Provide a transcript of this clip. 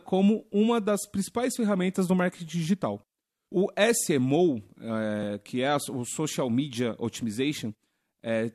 como uma das principais ferramentas do marketing digital. O SMO, é, eh, que é a, o Social Media Optimization, é, eh,